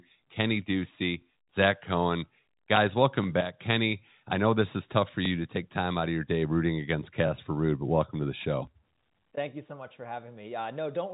Kenny Ducey, Zach Cohen. Guys, welcome back. Kenny, I know this is tough for you to take time out of your day rooting against Casper Ruud, but welcome to the show. Thank you so much for having me. Uh, no, don't worry.